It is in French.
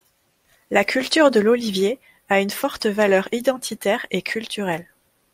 La culture de l’olivier a une forte valeur identitaire et culturelle.